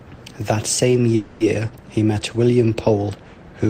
That same year, he met William Poel, who